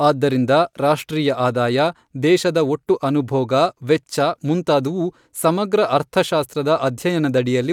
ಆದ್ದರಿಂದ ರಾಷ್ಟ್ರೀಯ ಆದಾಯ ದೇಶದ ಒಟ್ಟು ಅನುಭೋಗ ವೆಚ್ಚ ಮುಂತಾದುವು ಸಮಗ್ರ ಅರ್ಥಶಾಸ್ತ್ರದ ಅಧ್ಯಯನದಡಿಯಲ್ಲಿ